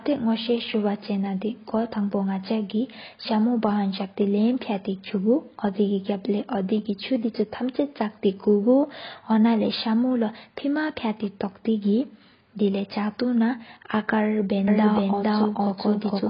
སམོ་ཁ་ཏ་ནོག་ཤ་སུབ་ཡེ་ན་འདི། གོ་ཐང་པོ་ནག་ཅ་གི་སམོ་བ་ཧོན་ཟག་ཏེ། ལྷམ་ཕི་ཏེ་ཁུ་གུ་འོ་དེ་གི་གབ་ལེ། འོ་དེ་གི་ཆུ་ཐམ་ཅན་ཆག་ཏེ་ཀོགུ། ཨོ་ན་ལེ་སམོ་ལོ་ཕེ་མ་ཕི་ཏེ་སྟོག་ཏེ་གི། དེ་ལ་ཆག་ཏོ་ན་ཨ་ཁར་བེན་ད་འོ་ཆུང་།